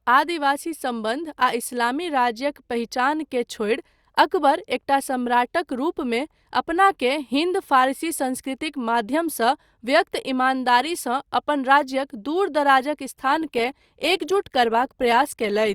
आदिवासी सम्बन्ध आ इस्लामी राज्यक पहिचानकेँ छोड़ि, अकबर एकटा सम्राटक रूपमे अपनाकेँ हिन्द फारसी संस्कृतिक माध्यमसँ व्यक्त ईमानदारीसँ अपन राज्यक दूर दराजक स्थानकेँ एकजुट करबाक प्रयास कयलथि।